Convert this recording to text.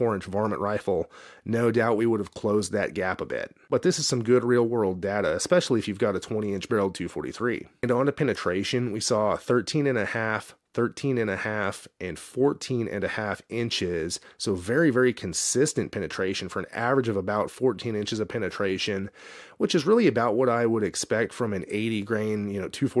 inch varmint rifle, no doubt we would have closed that gap a bit. But this is some good real world data, especially if you've got a 20 inch barreled 243. And on to penetration, we saw a 13 and a half 13 and a half and 14 and a half inches. So very, very consistent penetration for an average of about 14 inches of penetration, which is really about what I would expect from an 80 grain, you know, 243